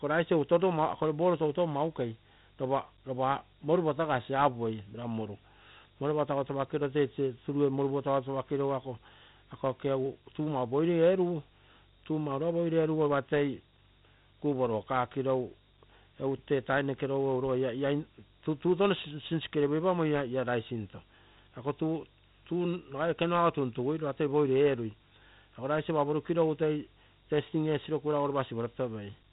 rice egu akogere pou toutou magukei lopa moru patagasi half way. Lopa moru, moru patago ropakiro toi tee turuge moru patago topakiro egu ako oke egu tuu mau boil eerugu lopa toi kuporugaka kiro egu tee taim noke logugu lo ia tuu touno sinsikelipoipami ia rice into ako tuu, tuu nagai ekenua ogo tuntugui lopa toi boil eerui. Ako rice lopoi porukiro egu toi testing esiro kuraugu lopa siporotopei.